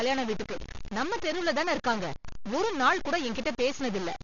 கல்யாண வீட்டுக்கு, நம்ம தெருல தான இருக்காங்க, ஒரு நாள் கூட என்கிட்ட பேசினது இல்ல.